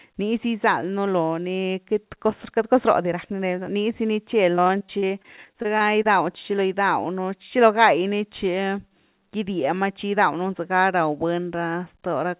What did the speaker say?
nii zy gizalnu loo ni, queity cos, queity cos róh di rack ni rebya, nizy ni tche lony tchi zëga, tchi chilo gydaw nú, tchi chilo gai ni tchigidie ma tchi gidawnu zaga rawbuny ra zto ra